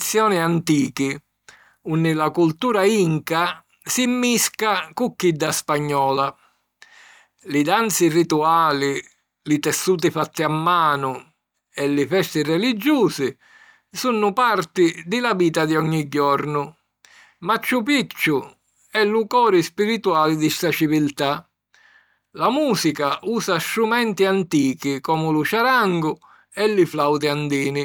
antichi, unni la cultura inca si mmisca cu chidda spagnola. Li danzi rituali, li tessuti fatti a manu e li festi religiusi sunnu parti di la vita di ogni jornu. Machu Picchu è lu cori spirituali di sta civiltà. La mùsica usa strumenti antichi comu lu charango e li flauti andini.